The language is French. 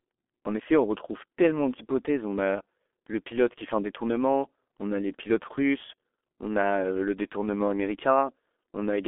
En effet, on retrouve tellement d'hypothèses. On a le pilote qui fait un détournement, on a les pilotes russes, on a euh, le détournement américain, on a